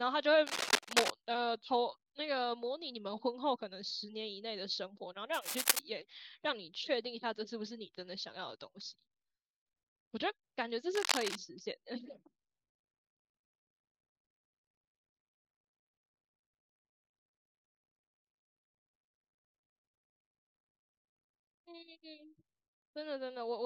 然后他就会模呃头那个模拟你们婚后可能十年以内的生活，然后让你去体验，让你确定一下这是不是你真的想要的东西。我觉得感觉这是可以实现的。嗯，真的真的，我